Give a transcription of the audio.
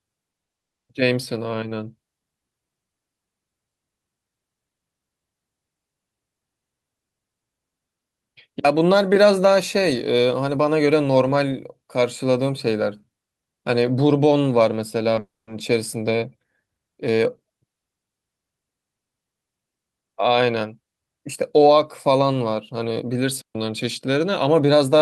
Jameson aynen. Ya bunlar biraz daha şey e, hani bana göre normal karşıladığım şeyler. Hani Bourbon var mesela içerisinde. E, aynen. İşte Oak falan var. Hani bilirsin bunların çeşitlerini ama biraz daha